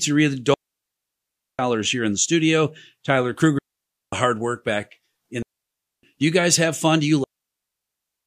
Pizzeria Schaller's here in the studio. Tyler Krueger's hard work back in Do you guys have fun? Do you